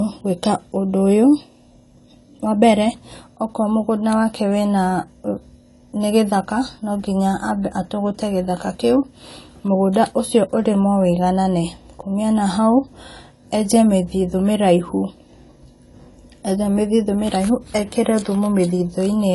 gwĩka ũndũ ũũ, wambele okorwo mũgũnda wake nĩ gĩthaka ambe atũgũte gĩthaka kĩũ mũgũnda ũcio ũrĩmwo wũĩganane mũnanĩa na haũ enje mĩthĩthũ mĩraihũ etha mĩthĩthũ mĩraĩhũ ekĩre thũmũ mĩthithũ inĩ